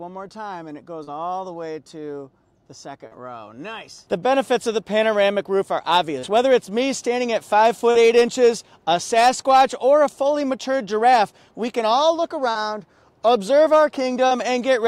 one more time and it goes all the way to the second row. Nice. The benefits of the panoramic roof are obvious. Whether it's me standing at five foot eight inches, a Sasquatch, or a fully matured giraffe, we can all look around, observe our kingdom, and get